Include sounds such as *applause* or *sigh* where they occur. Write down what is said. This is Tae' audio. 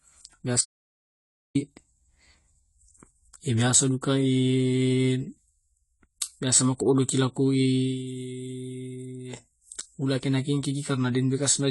Biasa ebiasa dukai *hesitation* biasa maku odoki lao koe, *hesitation* ulaki na kengkeki karna deng mi bekasnya